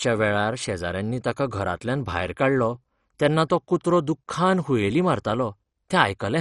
वेळार शेजाऱ्यांनी ताका घरांतल्यान भायर काडलो तेन्ना तो कुत्रो दुख्खान हुयेली मारतालो तें आयकलें